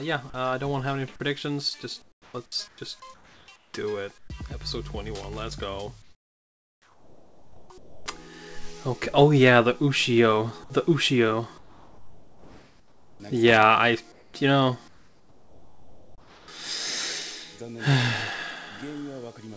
yeah, uh, I don't want to have any predictions. Just Let's just do it. Episode 21, let's go. Okay, oh yeah, the Ushio. The Ushio. Next yeah, I, you know...